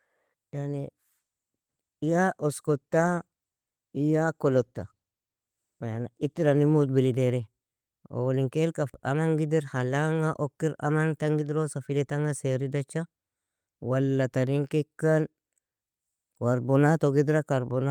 Yani ya oskota, ya kolota, itirr ani mujbil edeari, owlin kailka amang idirr, halanga okir aman tanga idrosa, filtanga sair idacha, walla tarin kikan karbonatog idra, karbonatom